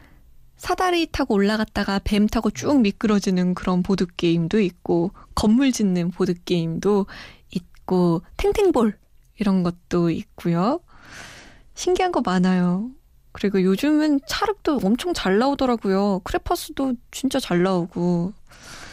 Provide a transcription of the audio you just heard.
사다리 타고 올라갔다가 뱀 타고 쭉 미끄러지는 그런 보드 게임도 있고 건물 짓는 보드 게임도 있고 탱탱볼 이런 것도 있고요. 신기한 거 많아요. 그리고 요즘은 찰흙도 엄청 잘 나오더라고요. 크레파스도 진짜 잘 나오고.